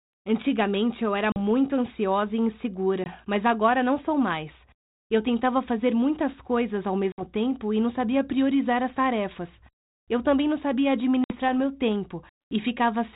Antigamente eu era muito ansiosa e insegura, mas agora não sou mais. Eu tentava fazer muitas coisas ao mesmo tempo e não sabia priorizar as tarefas. Eu também não sabia administrar meu tempo e ficava